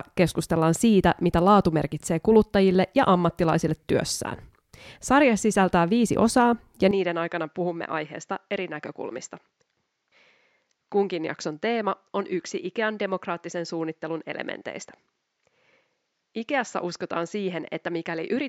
keskustellaan siitä, mitä laatu merkitsee kuluttajille ja ammattilaisille työssään. Sarja sisältää viisi osaa ja niiden aikana puhumme aiheesta eri näkökulmista. Kunkin jakson teema on yksi IKEAn demokraattisen suunnittelun elementeistä – Ikeassa uskotaan siihen, että mikäli yritys